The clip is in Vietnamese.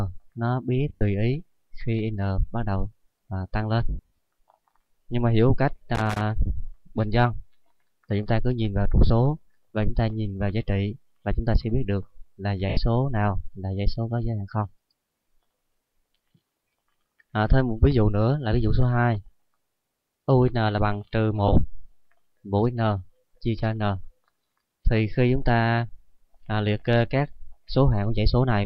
nó biết tùy ý khi n bắt đầu à, tăng lên nhưng mà hiểu cách à, bình dân thì chúng ta cứ nhìn vào trục số và chúng ta nhìn vào giá trị và chúng ta sẽ biết được là dãy số nào là dãy số có giới hạn không à, thêm một ví dụ nữa là ví dụ số 2 un là bằng trừ một mũ n chia cho n thì khi chúng ta à, liệt kê các số hạng của dãy số này